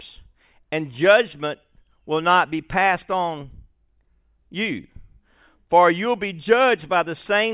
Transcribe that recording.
and judgment will not be passed on you. For you'll be judged by the same